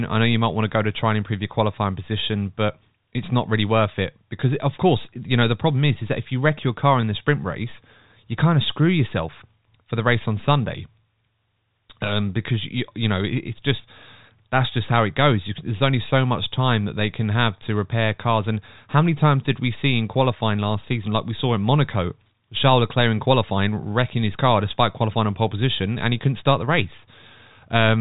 I know you might want to go to try and improve your qualifying position, but it's not really worth it because, of course, you know the problem is is that if you wreck your car in the sprint race, you kind of screw yourself for the race on Sunday, um, because you you know it's just." That's just how it goes. You, there's only so much time that they can have to repair cars. And how many times did we see in qualifying last season, like we saw in Monaco, Charles Leclerc in qualifying wrecking his car despite qualifying on pole position, and he couldn't start the race. Um,